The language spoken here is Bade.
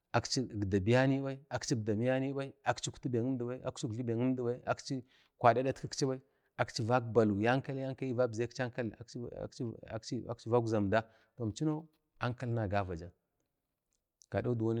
akchi əbdamiyani bai akchi uktu bai kindi bai akchi ukgu bai kindi bai akchi kwada adatkiksi bai aksi vakbalu yankal yankal ni vabzeksi ankal aski-aksi vaukza əmda imchanu ankalna gavadak gado diwoni